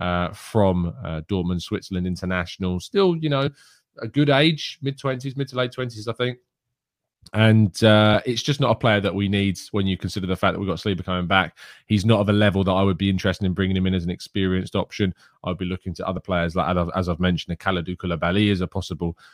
uh, from uh, Dortmund, Switzerland international. Still, you know, a good age, mid 20s, mid to late 20s, I think. And uh, it's just not a player that we need when you consider the fact that we've got Sleeper coming back. He's not of a level that I would be interested in bringing him in as an experienced option. I'd be looking to other players, like as I've mentioned, Kalidou Koulibaly is a possible